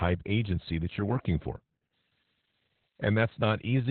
type agency that you're working for. And that's not easy